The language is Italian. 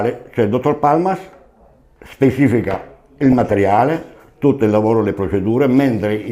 cioè il dottor Palmas specifica il materiale, tutto il lavoro, le procedure, mentre in